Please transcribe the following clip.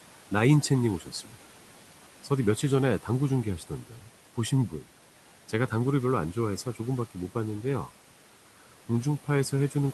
나인채님 오셨습니다. 서디 며칠 전에 당구 중계 하시던데 보신 분. 제가 당구를 별로 안 좋아해서 조금밖에 못 봤는데요. 공중파에서 해주는